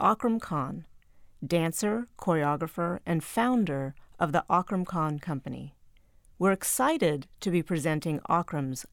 Akram Khan, dancer, choreographer, and founder of the Akram Khan Company. We're excited to be presenting Akram's